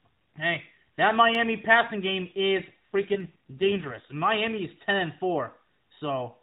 Hey, that Miami passing game is freaking dangerous. Miami is 10 and 4. So